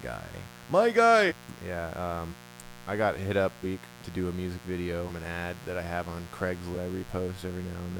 guy. My guy. yeah. Um, I got hit up week to do a music video an ad that I have on Craigslist I repost every now and